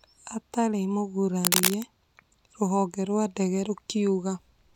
Atari mũgurarie rũhonge rwa ndege rũkiuga,